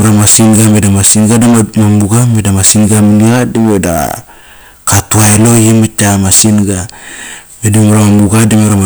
mara ma sin-ga. Meda ma sin-ga doma mara ma muga, meda mo sin-ga ma ni qa. Da me da qa tu elo yi maita ktak ama sin-ga. Meda mara ma muga da memar iva ma